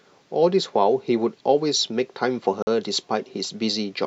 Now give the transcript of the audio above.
all this while he would always make time for her despite his busy job